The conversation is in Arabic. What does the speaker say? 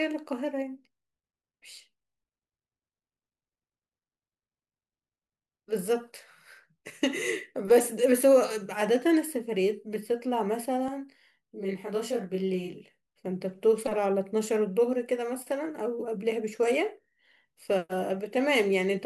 للقاهره يعني مش- بالظبط بس بس هو عاده السفريات بتطلع مثلا من 11 بالليل فانت بتوصل على 12 الظهر كده مثلا او قبلها بشويه فتمام يعني انت